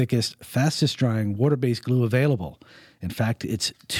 thickest, fastest drying water based glue available. In fact, it's two